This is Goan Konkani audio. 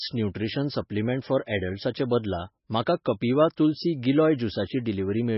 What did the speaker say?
न्युट्रिशन सप्लिमँट फॉर ऍडल्ट्साचे बदला, म्हाका कपिवा तुलसी गिलोय ज्युसाची डिलिव्हरी